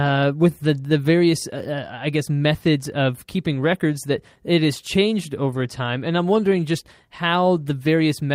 uh, with the the various, uh, uh, I guess, methods of keeping records that it has changed over time, and I'm wondering just how the various